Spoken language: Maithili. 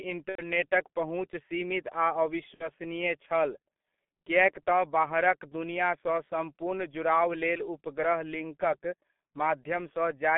इण्टरनेटक पहुँच सीमित आ अविश्वसनीय छल, किएक तँ बाहरक दुनियासँ सम्पूर्ण जुड़ाव लेल उपग्रह लिङ्कक माध्यमसँ जाय